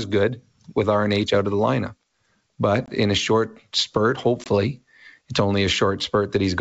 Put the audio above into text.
good with RNH out of the lineup, but in a short spurt, hopefully, it's only a short spurt that he's